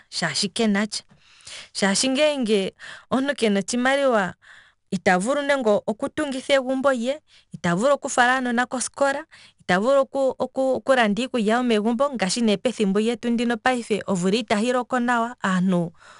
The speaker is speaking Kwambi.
shaashi kenatsha, shaashi omuntu nge kana otshimaliwa ita vulu kutungitha egumbo lye, ita vulu kufala aanona kosikola, ita vulu okulanda iikulya yomegumbo ngaashi ne pethimbo ndino lyetu payife omvula itayi loko nawa, aantu